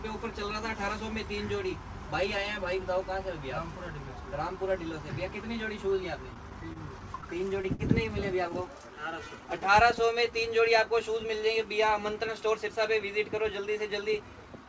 पे ऑफर चल रहा था अठारह सौ में तीन जोड़ी भाई आए हैं भाई बताओ कहाँ से हो गया रामपुरा डिलो से भैया कितनी जोड़ी शूज लिया आपने तीन जोड़ी कितने ही मिले भैया आपको अठारह सौ में तीन जोड़ी आपको शूज मिल जाएंगे भैया मंत्रा स्टोर सिरसा पे विजिट करो जल्दी से जल्दी